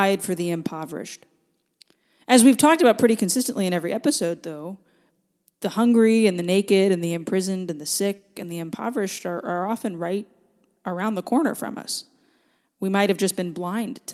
for the impoverished. As we've talked about pretty consistently in every episode, though, the hungry and the naked and the imprisoned and the sick and the impoverished are, are often right around the corner from us. We might have just been blind to